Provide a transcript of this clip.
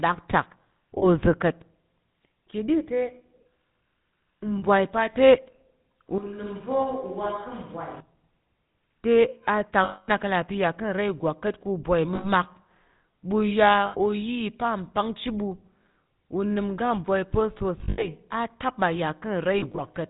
nda le atak oza̱ ka̱t ka̱ɗi te mbwai pa̱ te unəm va̱ uwa ka̱ mbwai te atak n ka̱ nlà pa̱ uya ka̱ nra ìgwak ka̱t ka̱ mbwai mi mak ɓu ya o yi ipang panchi ɓu unəm ga mbwai pa̱ sosai ata ɓa ya ka̱ nra ìgwak ka̱t